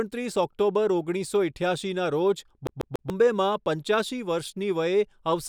ઓગણત્રીસ ઓક્ટોબર ઓગણીસસો ઈઠ્યાશીના રોજ બોમ્બેમાં 85 વર્ષની વયે